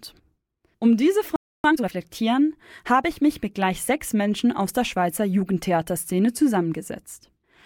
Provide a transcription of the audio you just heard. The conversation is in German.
Um diese Fragen zu reflektieren, habe ich mich mit gleich sechs Menschen aus der Schweizer Jugendtheaterszene zusammengesetzt.